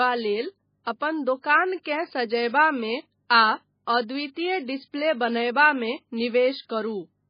लेल, अपन दोकानकेँ सजयबामे आ अद्वितीय डिस्प्ले बनयबा मे निवेश करू।